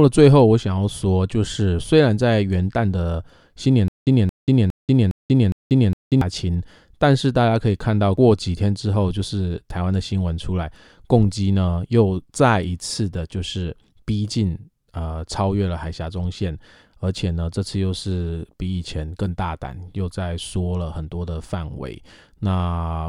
的最后，我想要说，就是虽然在元旦的新年家亲，但是大家可以看到，过几天之后就是台湾的新闻出来，共机呢又再一次的就是。逼近，呃，超越了海峡中线，而且呢，这次又是比以前更大胆，又在缩了很多的范围。那